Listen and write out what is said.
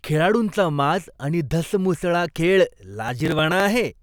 खेळाडूंचा माज आणि धसमुसळा खेळ लाजिरवाणा आहे.